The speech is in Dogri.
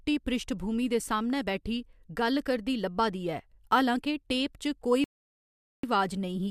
चिट्टी पृश्ठभूमि दे सामनै बैठी, गल्ल करदी लब्भा दी ऐ, हालां के टेप च कोई आवाज नेईं